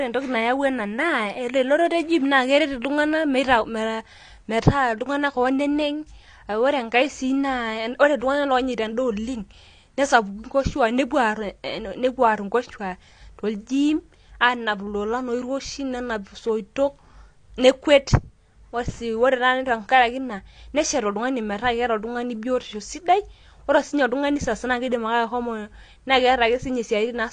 entoki nayawua ena naa elototo ejim naa keret iltung'anak metaa iltung'anak ooneneng', ore iltung'anak oonya edaa oleng' nesapuku nepuo aar ingoshuak toljim anap ilolon oroshi ,nenap isoitok oiroshi , nekuet, ore naa tengaraki ina neshet oltung'ani meetaa keeta biotisho sidai, ore siininye oltung'ani sas naakidim